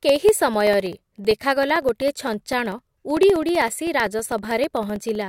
ଏହି ସମୟରେ, ଦେଖାଗଲା ଗୋଟିଏ ଛଞ୍ଚାଣ ଉଡ଼ି ଉଡ଼ି ଆସି ରାଜସଭାରେ ପହଞ୍ଚିଲା ।